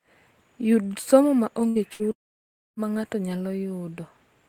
Yud somo ma onge chudo ma ng�ato nyalo yudo.